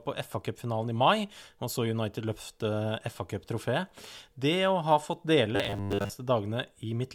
på FA-cupfinalen i mai, og så United løfte FA-cuptrofeet. Det å ha fått dele en av de beste dagene i mitt